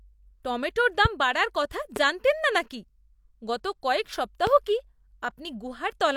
টমেটোর দাম বাড়ার কথা জানতেন না নাকি? গত কয়েক সপ্তাহ কি আপনি গুহার তলায়